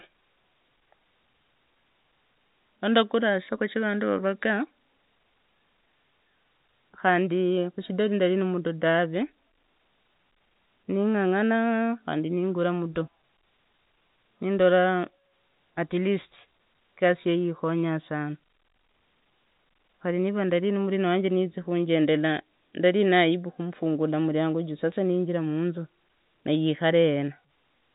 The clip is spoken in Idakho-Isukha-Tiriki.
lwa ndaguraa kisago sina vandu vavagaa khandi khushidari ndari na mudo dave, ninganganaa khandi ningura mudo nindora atleast igasi yeniyo ikhonyaa sana, khari niva ndari nimurina wanje ninzi khu jendera ndari na aibu kumfungulla mriango juu sasa nindira munzu neyikhare hena.